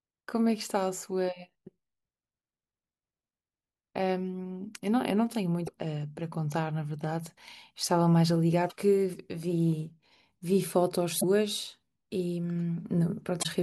como é que está a sua. Ahm, eu não, eu não tenho muito eh, para contar, na verdade. Estava mais a ligar porque vi, vi fotos suas e hum, no- pronto, redes